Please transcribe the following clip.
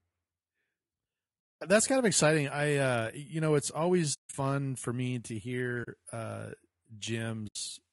that that's kind of exciting. I, uh, you know, it's always fun for me to hear uh, Jim's,